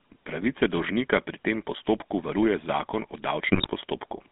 Pravice dolžnika pri tem postopku varuje zakon o davčnem postopku.